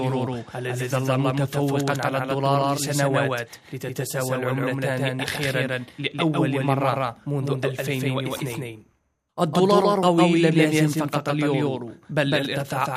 اليورو الذي ظل متفوقا على الدولار لسنوات لتتساوى العملتان أخيرا لأول مرة منذ 2002 الدولار القوي لم يهزم فقط اليورو بل ارتفع